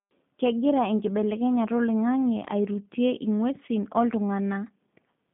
kengira enkibelekenyata oloingange airutie ingwesin oltunganaa.